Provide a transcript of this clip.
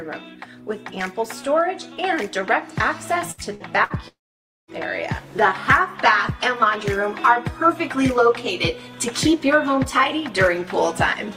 room with ample storage and direct access to the backyard area. The half bath and laundry room are perfectly located to keep your home tidy during pool time.